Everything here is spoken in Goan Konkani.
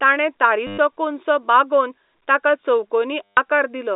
ताणें तारीचो कोनसो बागोवन ताका चौकोनी आकार दिलो.